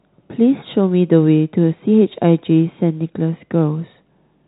please show me the way to C H I J Saint Nicholas Girls